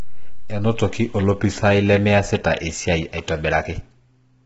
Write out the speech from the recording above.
Enotoki olopisaai lemeasita esiai aitobiraki.